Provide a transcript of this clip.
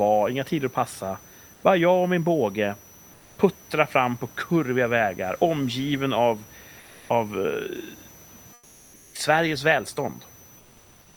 vara, inga tider att passa. Bara jag och min båge puttra fram på kurviga vägar, omgiven av, av eh, Sveriges välstånd.